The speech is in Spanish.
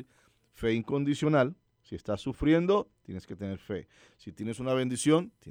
fe incondicional. Si estás sufriendo, tienes que tener fe. Si tienes una bendición,